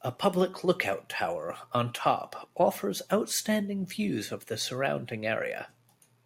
A public lookout tower on top offers outstanding views of the surrounding area.